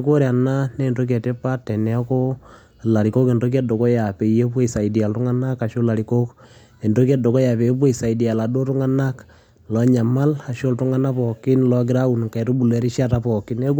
wore enaa naa entoki etipat teniaku ilarikok entoki edukuya peyie epuo aisaidia iltunganak ashu ilarikok entoki edukuya peyie epuo aisaidia iladuo tunganak loonyamal ashu iltunganak pookin longira aun inkaitubulu erishata pookin. Niaku